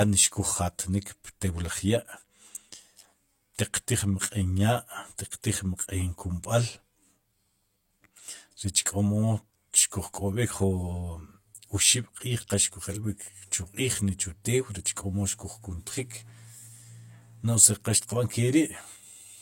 qal ne xkujatnik ptew laj ya' tiq tiij mq'en kumb'al reck k'o mo xkujk'b'ik ju oxib'q'iij qa xkujelb'ik chu q'iij ni chu teew reck k'o mo xkujkuntij no'j si qal xtiq b'an keri'